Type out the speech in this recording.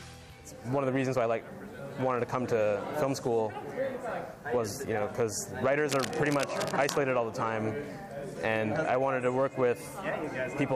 One of the reasons why I like wanted to come to film school was, you know, because writers are pretty much isolated all the time, and I wanted to work with people